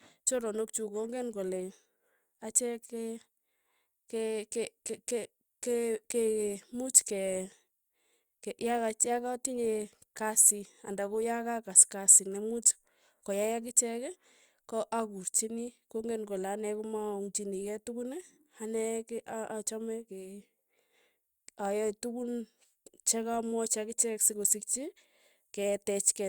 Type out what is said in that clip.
choronok chuk kong'en kole achek ke- ke- ke- ke- ke muuch ke ke ya yakatinye kasi, anan ko ya kakas kasi nemuuch koyai akichek ko akurchini kong'en kole ane komaung'chini kei tukun, ane ke a- achame kei ayaen tukun chekamwachi akichek sekosikchi keteech kei